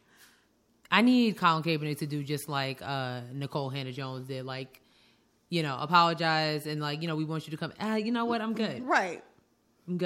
I need Colin Kaepernick to do just like uh, Nikole Hannah-Jones did, like you know, apologize and like you know, we want you to come. Ah, you know what? I'm good. Right. I'm